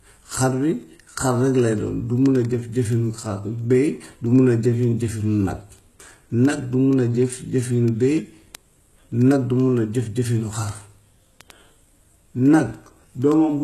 Xar wi xar rek lay doon du mun a jëf jëfinu xa- bët du mën a jëfin jëfinu nag. Nag du mun a jëf jëfinu bëy, nag du mun a jëf jëfinu xar. Nag doomam